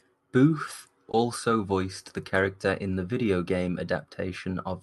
Booth also voiced the character in the video game adaptation of the